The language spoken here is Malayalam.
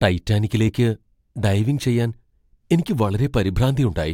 ടൈറ്റാനിക്കിലേക്ക് ഡൈവിംഗ് ചെയ്യാൻ എനിക്ക് വളരെ പരിഭ്രാന്തി ഉണ്ടായി